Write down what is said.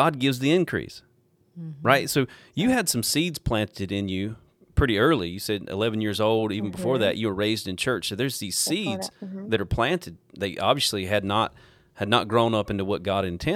God gives the increase, mm-hmm. right? So you had some seeds planted in you pretty early. You said 11 years old, even mm-hmm. before that, you were raised in church. So there's these seeds that. Mm-hmm. that are planted. They obviously had not had not grown up into what God intended